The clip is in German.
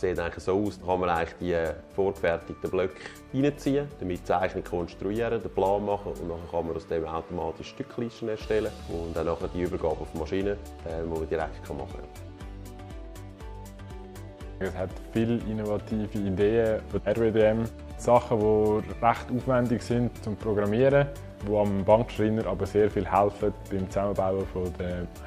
sieht eigentlich so aus, da kann man eigentlich die vorgefertigten Blöcke reinziehen, damit Zeichnen konstruieren, den Plan machen und dann kann man aus dem automatisch Stücklisten erstellen und dann nachher die Übergabe auf die Maschine, die äh, man direkt machen kann. Es hat viele innovative Ideen von RWDM. Sachen, die recht aufwendig sind zum Programmieren, die am Bankschreiner aber sehr viel helfen beim Zusammenbauen der